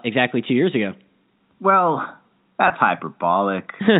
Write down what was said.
exactly two years ago? Well, that's hyperbolic.